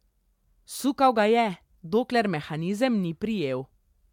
Sukal ga je, dokler mehanizem ni prijel.